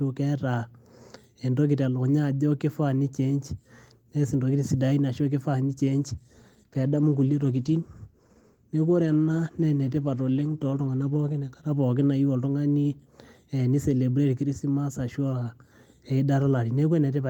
keeta entoki telukunya ajo kifaa nichenj nees intokitin sidain ashu ashu kifaa nichenj nedamu inkulie tokiting neeku ore ena naa enetipat oleng toltung'anak pookin enkata pookin nayieu oltung'ani ni celebrate christmas ashua eidata olari neeku enetipat